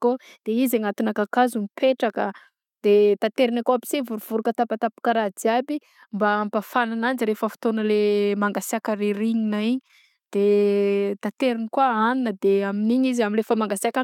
akao de izy anatina kakazo mipetraka de tateriny akao aby si vorovoroka tapatapaka raha jiaby mba hampafagna ananjy rehefa fotoana rehefa le mangasiaka rirignina igny de taterigny kôa hanina de amign'iny izy amle efa mangasiaka